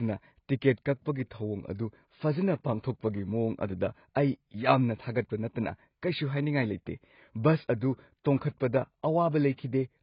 ꯑꯗꯨꯅ ꯇꯤꯀꯦꯠ ꯀꯛꯄꯒꯤ ꯊꯧꯋꯣꯡ ꯑꯗꯨ ꯐꯖꯅ ꯄꯥꯡꯊꯣꯛꯄꯒꯤ ꯃꯋꯣꯡ ꯑꯗꯨꯗ ꯑꯩ, ꯌꯥꯝꯅ ꯊꯥꯒꯠꯄ ꯅꯠꯇꯅ ꯀꯩꯁꯨ ꯍꯥꯏꯅꯤꯡꯉꯥꯏ ꯂꯩꯇꯦ ꯫ ꯕꯁ ꯑꯗꯨ ꯇꯣꯡꯈꯠꯄꯗ ꯑꯋꯥꯕ ꯂꯩꯈꯤꯗꯦ